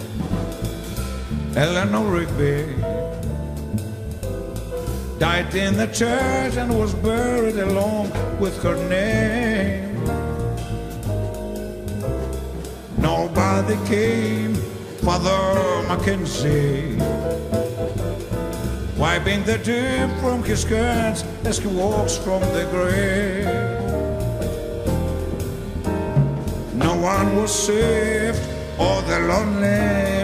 Eleanor Rigby died in the church and was buried along with her name. Nobody came, Father McKenzie, wiping the dew from his hands as he walks from the grave. No one was saved, all the lonely